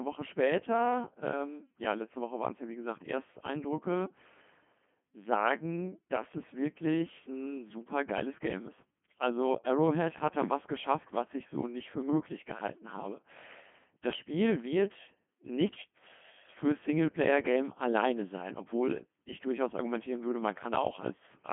eine Woche später, ähm, ja, letzte Woche waren es ja wie gesagt Ersteindrücke, sagen, dass es wirklich ein super geiles Game ist. Also Arrowhead hat da hm. was geschafft, was ich so nicht für möglich gehalten habe. Das Spiel wird nichts für Singleplayer-Game alleine sein, obwohl ich durchaus argumentieren würde, man kann da auch als